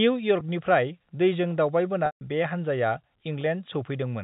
New इयर्कनिफ्राय दैजों दावबायबोना बे हान्जाया इंलेण्ड सौफैदोंमोन।